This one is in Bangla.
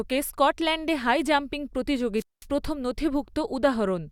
স্কটল্যান্ডে হাই জাম্পিং প্রতিযোগিতার প্রথম নথিভুক্ত উদাহরণ।